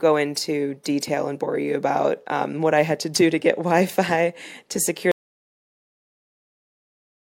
go into detail and bore you about um, what I had to do to get Wi-Fi to secure